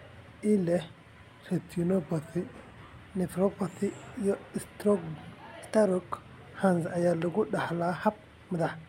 ee leh retinopathy, nephropathy, iyo istaroog (HERNS) ayaa lagu dhaxlaa hab